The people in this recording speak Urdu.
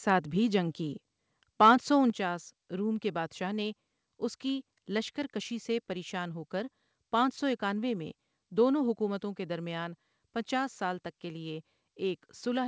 ساتھ بھی جنگ کی پانچ سو انچاس روم کے بادشاہ نے اس کی لشکرکشی سے پریشان ہوکرپانچ سو اکانوے میں دونوں حکومتوں کے درمیان پنچاس سال تک کیلئے ایک صلح